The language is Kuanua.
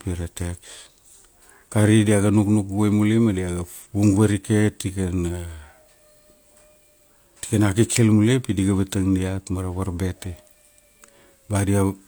upi ra tax. Kari diaga nuknuk guvai mule ma diaga, vung varike tikana, tikana kikil mulai pi di ga vatang diat ma ra Varbete. Ba dia,